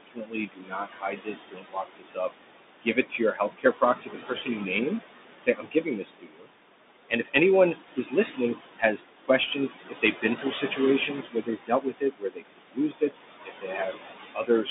Definitely do not hide this. Don't lock this up. Give it to your healthcare proxy, the person you name. Say, I'm giving this to you. And if anyone who's listening has questions, if they've been through situations where they've dealt with it, where they could have used it, if they have other